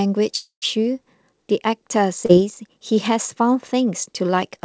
language issue the actor says he has found things to like